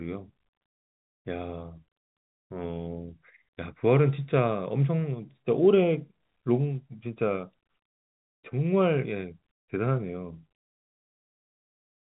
그래요? 야, 어, 야, 부활은 진짜 엄청, 진짜 오래, 롱, 진짜 정말, 예, 대단하네요.